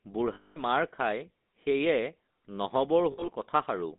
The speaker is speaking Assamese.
বুঢ়াই মাৰ খাই সেয়ে নহবৰ হল কথাষাৰো